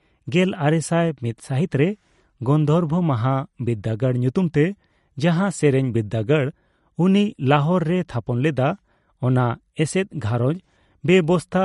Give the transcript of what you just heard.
ᱜᱮᱞ ᱟᱨᱮᱥᱟᱭ ᱢᱤᱛ ᱥᱟᱦᱤᱛ ᱨᱮ ᱜᱟᱱᱫᱷᱚᱨᱵ ᱢᱚᱦᱟ ᱵᱤᱨᱫᱟᱹᱜᱟᱲ ᱧᱩᱛᱩᱢ ᱛᱮ ᱡᱟᱸᱦᱟ ᱥᱮᱨᱮᱧ ᱵᱤᱨᱫᱟᱹᱜᱟᱲ ᱩᱱᱤ ᱞᱟᱦᱳᱨ ᱨᱮᱭ ᱛᱷᱟᱯᱚᱱ ᱞᱮᱫᱟ, ᱚᱱᱟ ᱮᱥᱮᱫ ᱜᱷᱟᱸᱨᱚᱡ ᱵᱮᱵᱚᱥᱛᱟ